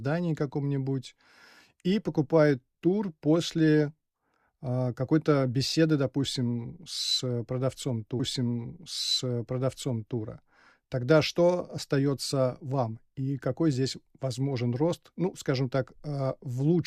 здании каком-нибудь, и покупает тур после э, какой-то беседы, допустим, с продавцом тура. Тогда что остается вам и какой здесь возможен рост, ну, скажем так, э, в лучшие